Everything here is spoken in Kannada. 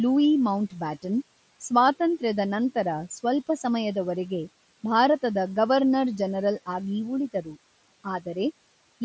ಲೂಯೀ ಮೌಂಟ್‌ಬ್ಯಾಟನ್, ಸ್ವಾತಂತ್ರ್ಯದ ನಂತರ ಸ್ವಲ್ಪ ಸಮಯದವರೆಗೆ ಭಾರತದ ಗವರ್ನರ್-ಜನರಲ್ ಆಗಿ ಉಳಿದರು, ಆದರೆ